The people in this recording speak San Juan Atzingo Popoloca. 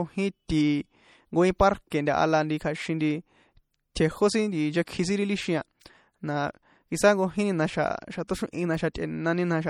nkojín ti nkojin parque̱ ntaha la kja̱xin tjejó sin nti nchkji sin ri líxin a na quizá nkojini naxa̱ tóxríhi̱ni na̱xa̱ tꞌe̱nani na̱xa̱